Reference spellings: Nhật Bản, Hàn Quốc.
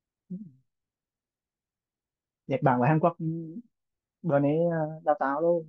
Nhật Bản và Hàn Quốc ừ, bữa nay ờ, đào tạo luôn